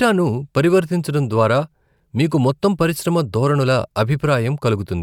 డేటాను పరివర్తించడం ద్వారా, మీకు మొత్తం పరిశ్రమ ధోరణుల అభిప్రాయం కలుగుతుంది.